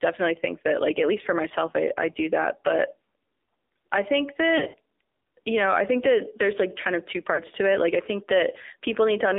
definitely think that like at least for myself i i do that but i think that you know i think that there's like kind of two parts to it like i think that people need to